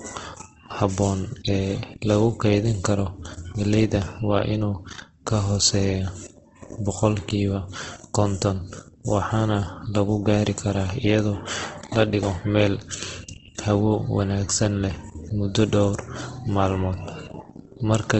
waxaana lagu gaari karaa ayado ladigo meel hawo wanagsan leh, markaa